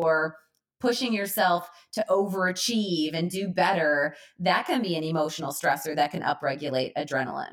or pushing yourself to overachieve and do better, that can be an emotional stressor that can upregulate adrenaline.